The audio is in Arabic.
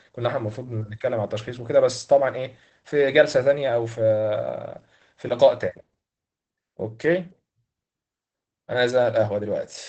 كنا احنا المفروض نتكلم على التشخيص وكده بس طبعا ايه في جلسه ثانيه او في في لقاء تاني اوكي انا عايز أقعد على القهوه دلوقتي